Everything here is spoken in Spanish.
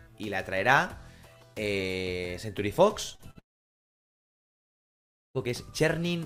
Y la traerá eh, Century Fox, que es Chernin